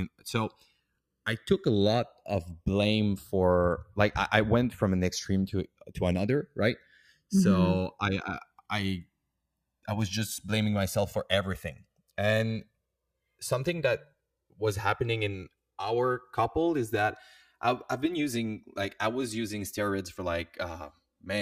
So I took a lot of blame for like I, I went from an extreme to to another, right? Mm-hmm. So I, I I I was just blaming myself for everything. And something that was happening in our couple is that I've, I've been using like I was using steroids for like uh man